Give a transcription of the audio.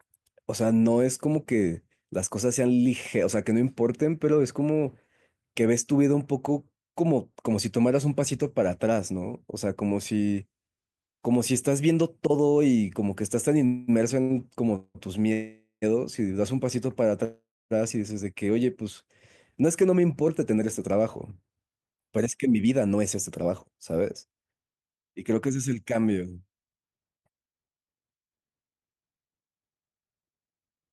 o sea, no es como que las cosas sean ligeras, o sea, que no importen, pero es como que ves tu vida un poco como, como si tomaras un pasito para atrás, ¿no? O sea, como si como si estás viendo todo y como que estás tan inmerso en como tus miedos y das un pasito para atrás y dices de que, oye, pues no es que no me importe tener este trabajo, pero es que mi vida no es este trabajo, ¿sabes? Y creo que ese es el cambio